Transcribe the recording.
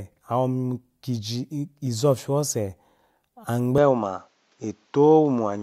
awomu kiji izɔfi wose agbewuma etowumo